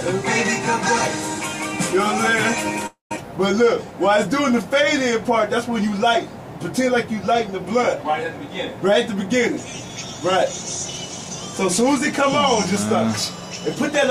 You know what I'm saying? But look, while it's doing the fade in part, that's when you light. Pretend like you lighting the blunt. Right at the beginning. Right at the beginning. Right. So as soon as it come on, just stop. Mm. And put that